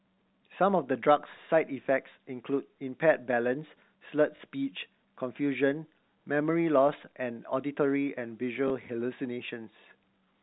some of the drug's side effects include impaired balance slurred speech confusion memory loss and auditory and visual hallucinations